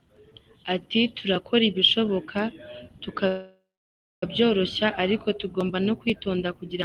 Ati ” Turakora ibishoboka tukabyoroshya ariko tugomba no kwitonda kugira